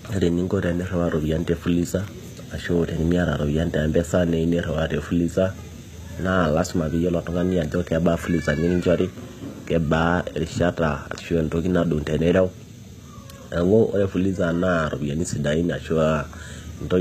ore eninko tenirriwaa iropiyiani te fuliza ashu tenimiata iropiani te mpesa niu nirriwaa te fuliza naa lasima piiyiolo oltung'ani ajo kebaa fuliza nikinchori kebaa erishata ashu entoki nadung tenirew neeku ore fuliza naa iropiani siidain ashua entoki